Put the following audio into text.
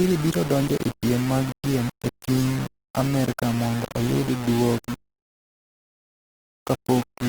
biro donjo e piem mag piem e piny Amerka mondo oyud duong' kapok